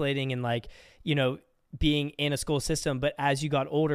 isolating and like you know being in a school system but as you got older